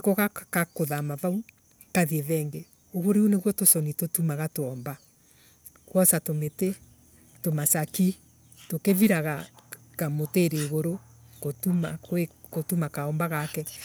nikwa gakuthama vau kathie vengi. Uguo niguo viu tuconi tutumaga tuomba. Guaoca tumiti na tumacaka tukiviraga mutiiri igiru gutuma. Gutuma kaomba gake.